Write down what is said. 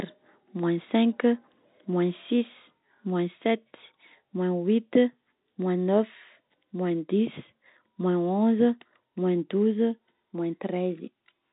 moins cinq, moins six, moins sept, moins huit, moins neuf, moins dix, moins onze, moins douze, moins treize